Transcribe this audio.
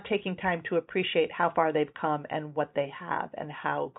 taking time to appreciate how far they've come and what they have and how